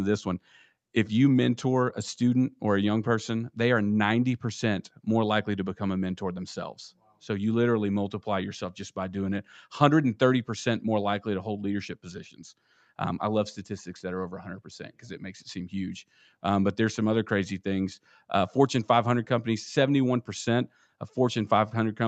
to this one if you mentor a student or a young person, they are 90% more likely to become a mentor themselves. Wow. So you literally multiply yourself just by doing it. 130% more likely to hold leadership positions. Um, I love statistics that are over 100% because it makes it seem huge. Um, but there's some other crazy things. Uh, Fortune 500 companies, 71% of Fortune 500